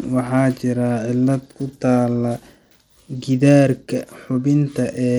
waxaa jira cillad ku taal gidaarka (xubinta) ee